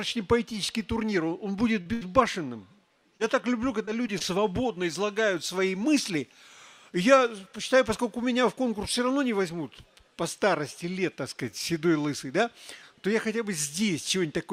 поэтический турнир. Он будет безбашенным. Я так люблю, когда люди свободно излагают свои мысли. Я считаю, поскольку меня в конкурс все равно не возьмут по старости лет, так сказать, седой лысый, да, то я хотя бы здесь чего-нибудь такое